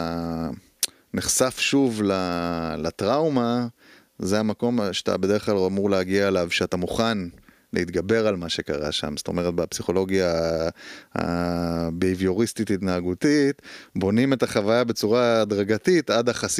נחשף שוב לטראומה, זה המקום שאתה בדרך כלל אמור להגיע אליו, שאתה מוכן להתגבר על מה שקרה שם. זאת אומרת, בפסיכולוגיה הביביוריסטית התנהגותית, בונים את החוויה בצורה הדרגתית עד